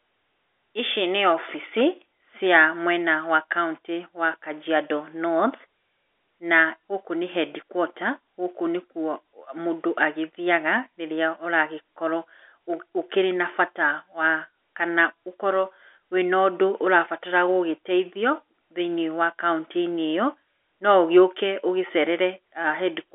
Ici nĩ obici cia mwena wa kauntĩ ya Kajiando North na gũkũ nĩ cs]headquarters gũkũ nĩkuo mũndũ agĩthiaga rĩrĩa ũragĩkorwo ũkĩrĩ na bata kana ũkorwo wĩna ũndũ ũrabatara gũgĩteithio thĩiniĩ wa kauntĩ- inĩ ĩyo. Noũgĩũke ũgĩcerere headquarters